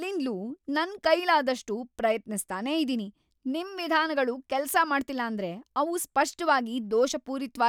ಮೊದ್ಲಿಂದ್ಲೂ ನನ್ ಕೈಲಾದಷ್ಟು ಪ್ರಯತ್ನಿಸ್ತಾನೇ ಇದೀನಿ, ನಿಮ್ ವಿಧಾನಗಳು ಕೆಲ್ಸ ಮಾಡ್ತಿಲ್ಲ ಅಂದ್ರೆ ಅವು ಸ್ಪಷ್ಟವಾಗಿ ದೋಷಪೂರಿತ್ವಾಗಿವೆ